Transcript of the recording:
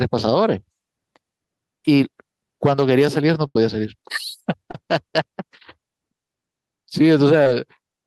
tres pasadores. Y cuando quería salir, no podía salir. Sí, entonces